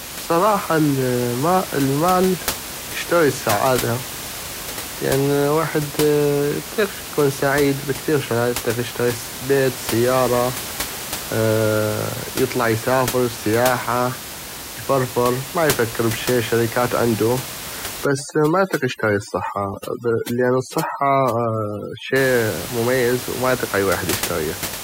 بصراحة المال يشتغي السعادة لان ويحد اطيق اكون سعيد بكثيغ شغلات اطيق يشتغي بيت سيارة يطلع يسافر سياحة يفرفر ما افكر بشي شركات عندو بس ما اطيق يشتغي الصحة لان الصحة شي مميز وما اطيق اي ويحد يشتغيا.